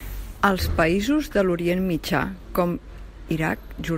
Als països de l'orient mitjà com Iraq,